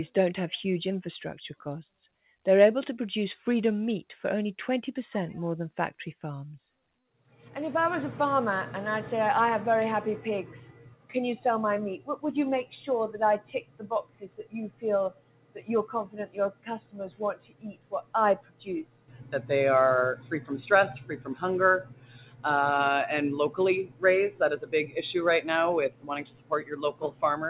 don't have huge infrastructure costs, they're able to produce freedom meat for only 20% more than factory farms. And if I was a farmer and I say I have very happy pigs, can you sell my meat? Would you make sure that I tick the boxes that you feel that you're confident your customers want to eat what I produce? That they are free from stress, free from hunger, uh, and locally raised. That is a big issue right now with wanting to support your local farmers.